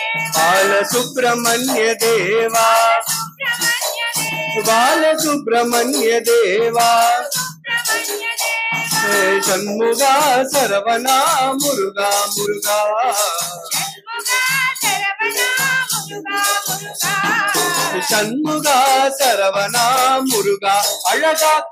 Bala Subrahmanya Deva Balasubrahmanya Deva షణ్ముగా Saravana Muruga Muruga షణ్ముగా Saravana Muruga అళగా